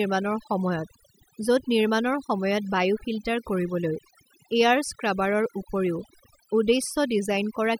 নিৰ্মাণৰ সময়ত য'ত নিৰ্মাণৰ সময়ত বায়ু ফিল্টাৰ কৰিবলৈ এয়াৰ স্ক্ৰাবাৰৰ উপৰিও উদ্দেশ্য ডিজাইন কৰা